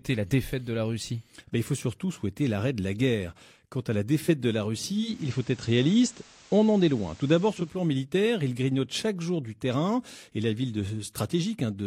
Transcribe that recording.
la défaite de la Russie ben, Il faut surtout souhaiter l'arrêt de la guerre. Quant à la défaite de la Russie, il faut être réaliste on en est loin. Tout d'abord, sur le plan militaire, il grignote chaque jour du terrain et la ville de, stratégique hein, de